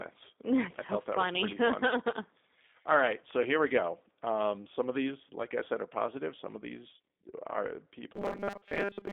comments. That's I so thought that funny. was pretty funny. All right, so here we go. Um, some of these, like I said, are positive. Some of these are people are not fans of the